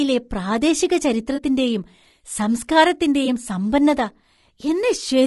പ്രാദേശിക ചരിത്രത്തിന്‍റെയും സംസ്കാരത്തിന്‍റെയും സമ്പന്നത എന്നെ